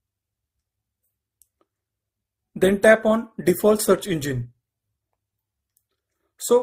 Then tap on default search engine. So